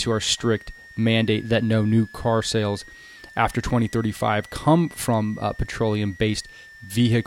to our strict mandate that no new car sales after 2035 come from uh, petroleum based vehicles,